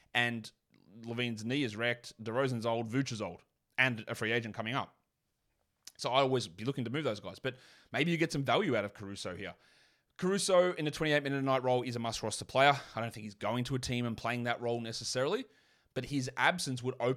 And LaVine's knee is wrecked. DeRozan's old. Vooch is old, and a free agent coming up. So I always be looking to move those guys. But maybe you get some value out of Caruso here. Caruso in a 28 minute a night role is a must roster player. I don't think he's going to a team and playing that role necessarily, but his absence would open